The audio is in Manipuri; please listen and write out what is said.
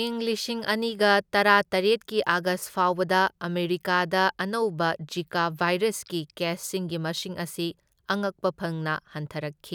ꯏꯪ ꯂꯤꯁꯤꯡ ꯑꯅꯤꯒ ꯇꯔꯥꯇꯔꯦꯠꯀꯤ ꯑꯥꯒꯁ ꯐꯥꯎꯕꯗ ꯑꯃꯦꯔꯤꯀꯥꯗ ꯑꯅꯧꯕ ꯖꯤꯀꯥ ꯚꯥꯏꯔꯁꯀꯤ ꯀꯦꯁꯁꯤꯡꯒꯤ ꯃꯁꯤꯡ ꯑꯁꯤ ꯑꯉꯛꯄ ꯐꯪꯅ ꯍꯟꯊꯔꯛꯈꯤ꯫